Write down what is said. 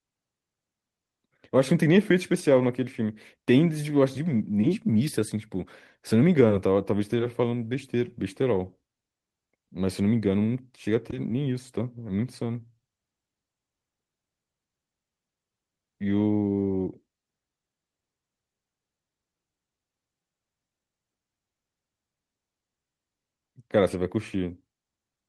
Eu acho que não tem nem efeito especial naquele filme. Tem, de- eu acho, de, nem de missa, assim, tipo, se eu não me engano, tá? Talvez esteja falando besteira, besterol. Mas se eu não me engano, não chega a ter nem isso, tá? É muito insano. E o. Cara, você vai curtir.